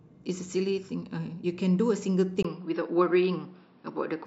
it's a silly thing you can do a single thing without worrying about the